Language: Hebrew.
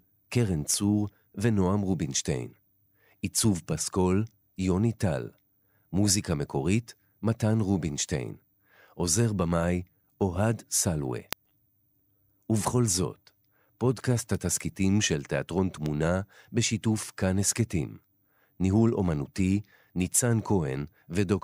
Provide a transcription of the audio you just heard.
קרן צור ונועם רובינשטיין. עיצוב פסקול, יוני טל. מוזיקה מקורית, מתן רובינשטיין. עוזר במאי, אוהד סלווה. ובכל זאת, פודקאסט התסכיתים של תיאטרון תמונה בשיתוף כאן הסכתים. ניהול אומנותי, ניצן כהן ודוקטור